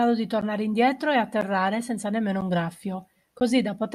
grado di tornare indietro e atterrare senza nemmeno un graffio, così da poter